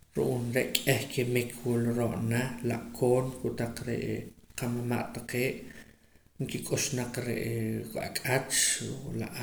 ru'um re' k'eh kimik wula ro'na la'koon kotaq re'e qamama' taqee' nkik'ux naq re'e la ak'ach la